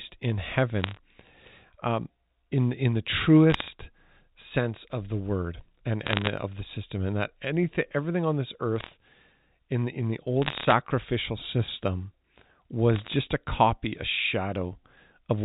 in heaven, um, in in the truest sense of the word and and of the system, and that anything everything on this earth, in the, in the old sacrificial system, was just a copy, a shadow of